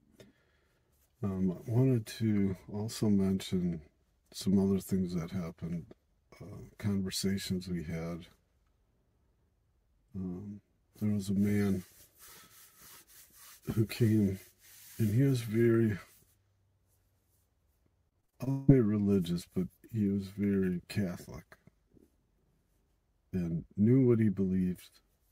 Um, I wanted to also mention some other things that happened, uh, conversations we had. Um, there was a man who came, and he was very, I'll say religious, but he was very Catholic and knew what he believed